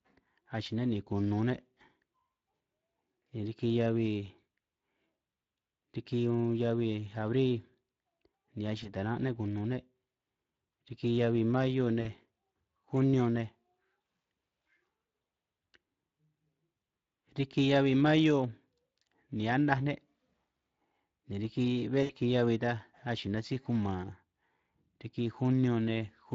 achi'i ne' ni kunun ne', ni riki hiabi riki un hiabi abril ni achi'i taran ne' ni kunun ne', riki hiabi mayo nej junio nej riki hiabi mayo ni anaj ne', ni riki be riki hiabi ta achi'i nasij kuman riki junio nej,